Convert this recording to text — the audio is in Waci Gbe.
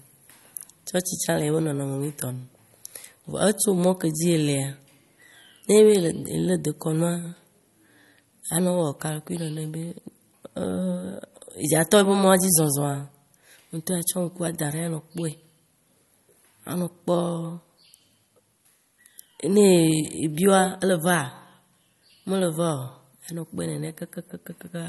tsɔtsi tsã le yebe nɔnɔme nyuitɔ nu, voa etso emɔ ke dzi ye elea. Nenye be ele dekɔnua, anɔ wɔ calcul nɛ be, yi dza tɔ yebe mɔa dzi zɔ̃zɔ̃a, wò ŋtɔ atsɔ ŋku adaɖi anɔ kpɔɛ, anɔ kpɔ enuyi ye biɔa ele va, me le va o, anɔ kpɔe nenea kakakaka